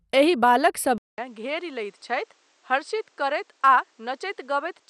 एहि बालकसबकेँ घेरि लैत छथि, हर्षित करैत आ नचैत गबैत